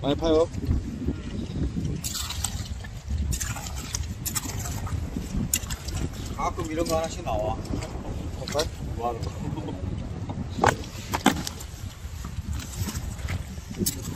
많이 파요. 가끔 이런 거 하나씩 나와. 정말? 와.